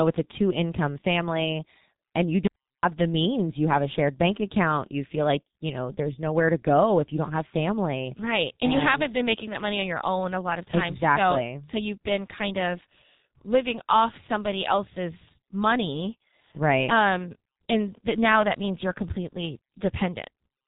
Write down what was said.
know, it's a two-income family and you don't have the means, you have a shared bank account, you feel like, you know, there's nowhere to go if you don't have family. Right. And, and you haven't been making that money on your own a lot of times. Exactly. So so you've been kind of living off somebody else's money. Right. Um and th- now that means you're completely dependent.